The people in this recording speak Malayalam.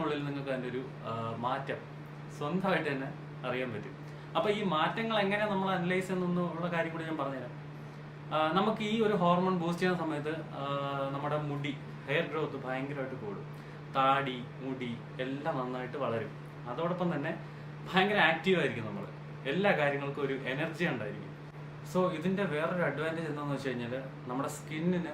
നിങ്ങൾക്ക് അതിൻ്റെ ഒരു മാറ്റം സ്വന്തമായിട്ട് തന്നെ അറിയാൻ പറ്റും അപ്പോൾ ഈ മാറ്റങ്ങൾ എങ്ങനെ നമ്മൾ അനലൈസ് എന്നൊന്നുള്ള കാര്യം കൂടി ഞാൻ പറഞ്ഞുതരാം നമുക്ക് ഈ ഒരു ഹോർമോൺ ബൂസ്റ്റ് ചെയ്യുന്ന സമയത്ത് നമ്മുടെ മുടി ഹെയർ ഗ്രോത്ത് ഭയങ്കരമായിട്ട് കൂടും താടി മുടി എല്ലാം നന്നായിട്ട് വളരും അതോടൊപ്പം തന്നെ ഭയങ്കര ആക്റ്റീവ് ആയിരിക്കും നമ്മൾ എല്ലാ കാര്യങ്ങൾക്കും ഒരു എനർജി ഉണ്ടായിരിക്കും സോ ഇതിൻ്റെ വേറൊരു അഡ്വാൻറ്റേജ് എന്താണെന്ന് വെച്ച് കഴിഞ്ഞാൽ നമ്മുടെ സ്കിന്നിന്